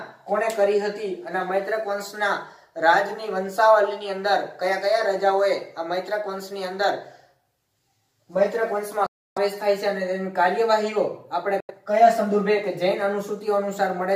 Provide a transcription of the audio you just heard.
કોને કરી હતી અને મૈત્રક વંશના રાજની વંશાવલીની અંદર કયા કયા રાજાઓએ આ મૈત્રક વંશની અંદર મૈત્રક વંશમાં સમાવેશ થાય છે અને તેની કાર્યવાહીઓ આપણે કયા સંદર્ભે કે જૈન અનુસૂતિઓ અનુસાર મળે